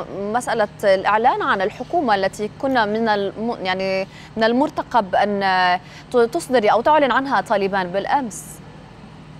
مسألة الإعلان عن الحكومة التي كنا من يعني من المرتقب أن تصدر أو تعلن عنها طالبان بالأمس؟